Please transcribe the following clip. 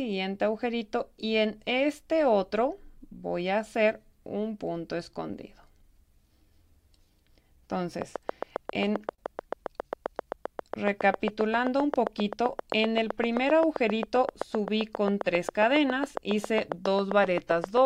siguiente agujerito y en este otro voy a hacer un punto escondido. Entonces, en recapitulando un poquito, en el primer agujerito subí con tres cadenas, hice dos varetas